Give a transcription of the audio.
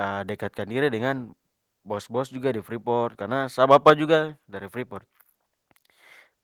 dekatkan diri dengan bos-bos juga di freeport, karna sa bapa juga dari freeport.